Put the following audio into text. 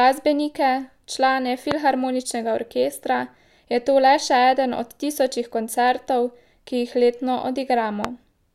glasbenike, člane filharmoničnega orkestra, je to le še eden od tisočih koncertov, ki jih letno odigramo.